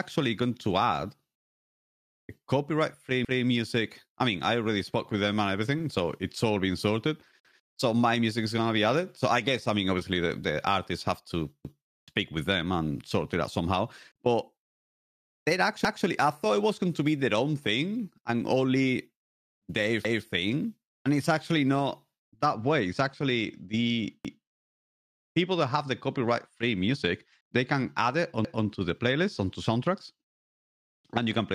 actually going to add copyright free music. I mean, I already spoke with them and everything, so it's all been sorted. So my music is going to be added. So I guess, I mean, obviously the, the artists have to speak with them and sort it out somehow. But they actually I thought it was going to be their own thing and only their thing. And it's actually not that way. It's actually the people that have the copyright free music, they can add it onto the playlist, onto soundtracks, and you can play the music. So basically,